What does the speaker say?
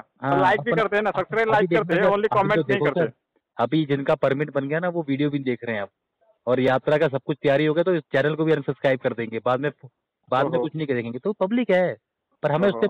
like हाँ, भी करते हैं ना सब्सक्राइब लाइक करते हैं ओनली कमेंट तो नहीं करते अभी जिनका परमिट बन गया ना वो वीडियो भी देख रहे हैं आप और यात्रा का सब कुछ तैयारी हो गया तो इस चैनल को भी अनसब्सक्राइब कर देंगे बाद में बाद में कुछ नहीं करेंगे तो पब्लिक है पर हमें उससे